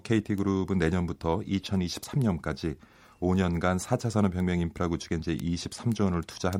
KT그룹은 내년부터 2023년까지 5년간 4차 산업혁명 인프라 구축에 이제 23조 원을 투자한다고